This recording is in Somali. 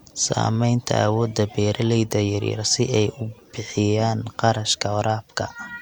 Saamaynta awoodda beeralayda yaryar si ay u bixiyaan kharashka waraabka.